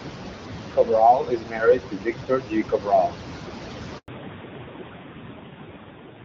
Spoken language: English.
Cabral is married to Victor G. Cabral.